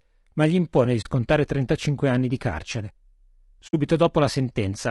ma gli impone di scontare 35 anni di carcere. Subito dopo la sentenza,